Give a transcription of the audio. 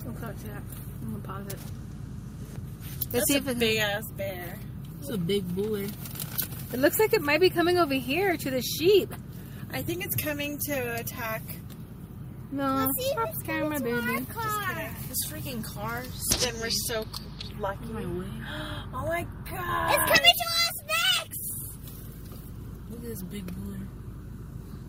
gonna pause it. Let's That's see if it's a big ass bear. It's a big bully. It looks like it might be coming over here to the sheep. I think it's coming to attack. No, stop of my baby. This freaking car. Then we're so lucky. Oh my, oh my god. It's coming to us next! Look at this big boy.